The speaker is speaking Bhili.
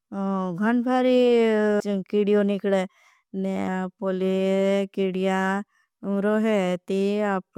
घण। भारी किडियो निकड़े पोले। किडिया रोहे ती अपरे